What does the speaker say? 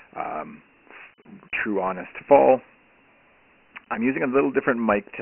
um, f- true, honest fall. I'm using a little different mic